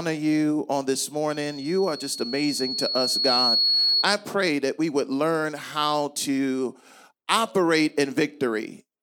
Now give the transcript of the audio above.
you on this morning. You are just amazing to us, God. I pray that we would learn how to operate in victory,